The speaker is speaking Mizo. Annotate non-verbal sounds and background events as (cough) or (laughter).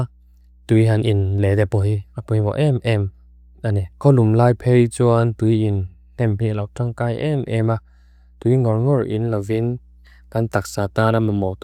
(hesitation) tu i'an in le'a tepo hii a poi mo em ema. Ko lumlai pe'i joan tu i'in tempe lok tangkai em ema. (hesitation) Tu i'ngor ngor in lavin. (hesitation) Kan taksa ta'a ra ma modu